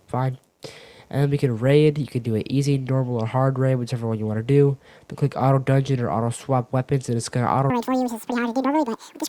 fine. And then we can raid. You can do an easy, normal, or hard raid, whichever one you want to do. Then click auto dungeon or auto swap weapons, and it's going to auto raid for you, which is pretty hard to do normally, but with this